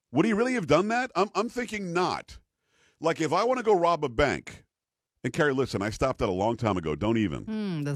would he really have done that? I'm, I'm thinking not. Like, if I want to go rob a bank, and Carrie, listen, I stopped that a long time ago. Don't even. Mm, that's